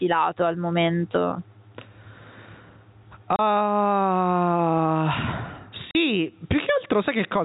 defilato al momento. Ah, sì, più che altro sai che cosa,